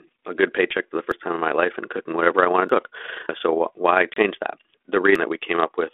a good paycheck for the first time in my life and cooking whatever I wanted cook. So wh- why change that? The reason that we came up with